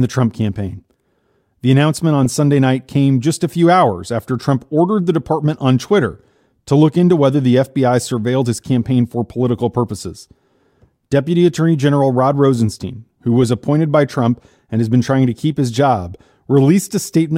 the Trump campaign. The announcement on Sunday night came just a few hours after Trump ordered the department on Twitter to look into whether the FBI surveilled his campaign for political purposes. Deputy Attorney General Rod Rosenstein, who was appointed by Trump and has been trying to keep his job, released a statement